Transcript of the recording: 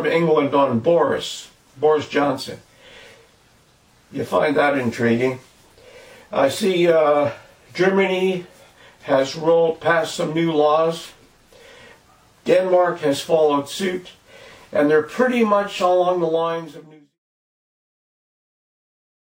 England on Boris Boris Johnson. You find that intriguing. I see uh, Germany has rolled past some new laws Denmark has followed suit, and they're pretty much along the lines of New Zealand and Australia, France.